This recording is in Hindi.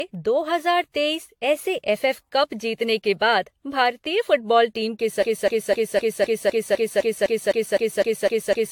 दो हजार तेईस S A F F cup जीतने के बाद भारतीय फुटबॉल टीम के